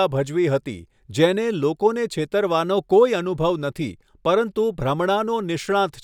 ભજવી હતી, જેને લોકોને છેતરવાનો કોઈ અનુભવ નથી, પરંતુ ભ્રમણાનો નિષ્ણાંત